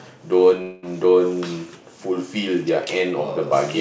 don't don't fulfil their end of the bargain